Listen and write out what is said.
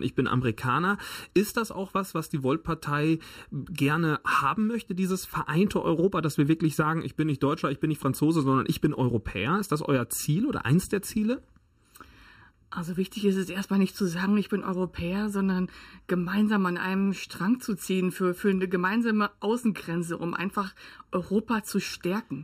ich bin Amerikaner. Ist das auch was, was die Volt-Partei gerne haben möchte? Dieses vereinte Europa, dass wir wirklich sagen, ich bin nicht Deutscher, ich bin nicht Franzose, sondern ich bin Europäer. Ist das euer Ziel oder eins der Ziele? Also wichtig ist es erstmal nicht zu sagen, ich bin Europäer, sondern gemeinsam an einem Strang zu ziehen für, für eine gemeinsame Außengrenze, um einfach Europa zu stärken.